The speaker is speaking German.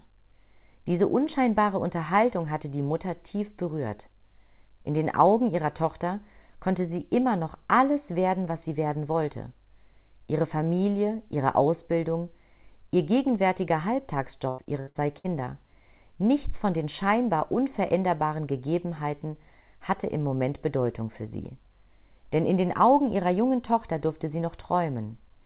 Diese unscheinbare Unterhaltung hatte die Mutter tief berührt. In den Augen ihrer Tochter konnte sie immer noch alles werden, was sie werden wollte. Ihre Familie, ihre Ausbildung, ihr gegenwärtiger Halbtagsjob, ihre zwei Kinder. Nichts von den scheinbar unveränderbaren Gegebenheiten hatte im Moment Bedeutung für sie. Denn in den Augen ihrer jungen Tochter durfte sie noch träumen.